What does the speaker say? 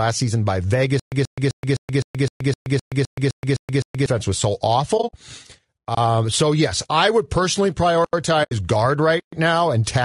last season by Vegas defense was so awful. Um, so yes, I would personally prioritize guard right now and